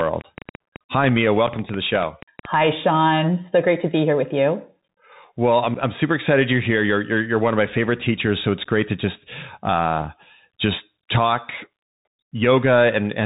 world. Hi, Mia. Welcome to the show. Hi, Sean. So great to be here with you. Well, I'm, I'm super excited you're here. You're, you're, you're one of my favorite teachers, so it's great to just uh, just talk yoga and and